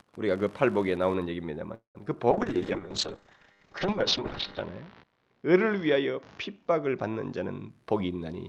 우리가 그 팔복에 나오는 얘기입니다만 그 복을 얘기하면서 그런 말씀을 하셨잖아요. 을을 위하여 핍박을 받는 자는 복이 있나니